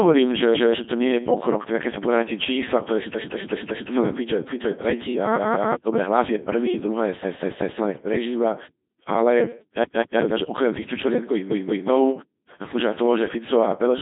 nehovorím, že, že to nie je pokrok, teda keď sa pozrieme na tie čísla, ktoré si tu teraz prečítal, mm-hmm. predsa len Fico, Fico je tretí, áno, dobre, hlas je prvý, druhá je Saska, ona nech prežíva, ale ja neviem, že teda, že okrem tých čučoriedkových mafinov, akože toho, že Fico a Pele